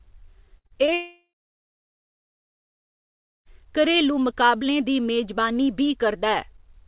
एह्‌‌ घरेलू मुकाबलें दी मेजबानी बी करदा ऐ।